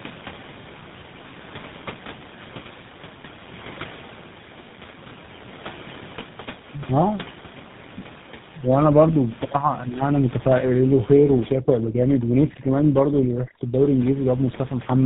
اه وانا برضو بصراحه ان انا متفائل له خير وشايفه هيبقى جامد ونفسي كمان برضو اللي يروح في الدوري الانجليزي اللي هو مصطفى محمد